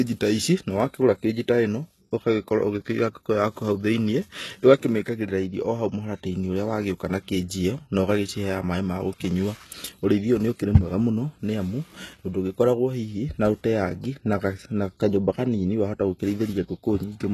cage ta ici, na wakĩgũra cage ta ĩno ũgagĩkorwo ũkĩiga ngũkũ yaku hau thĩ-inĩ, nĩũgakĩmĩkagĩrĩra irio o hau mũharatĩ-inĩ ũrĩa wagĩũka na cage ĩyo, nogagĩciheaga maĩ ma gũcinyua, ũrĩithia ũyũ nĩũkĩrĩ mwega mũno nĩamu ndũgĩkoragwo hihi na ũteangi, na kanyũmba kanini wahota gũkĩraithĩria ngũkũ nyingĩ